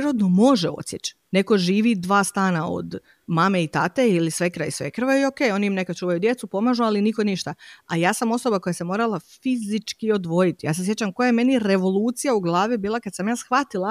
prirodno može odsjeći. Neko živi dva stana od mame i tate ili svekra i svekrva i ok, oni im neka čuvaju djecu, pomažu, ali niko ništa. A ja sam osoba koja se morala fizički odvojiti. Ja se sjećam koja je meni revolucija u glavi bila kad sam ja shvatila